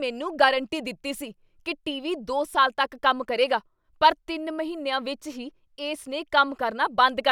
ਮੈਨੂੰ ਗਾਰੰਟੀ ਦਿੱਤੀ ਸੀ ਕੀ ਟੀਵੀ ਦੋ ਸਾਲ ਤੱਕ ਕੰਮ ਕਰੇਗਾ ਪਰ ਤਿੰਨ ਮਹੀਨਿਆਂ ਵਿੱਚ ਹੀ ਇਸ ਨੇ ਕੰਮ ਕਰਨਾ ਬੰਦ ਕਰ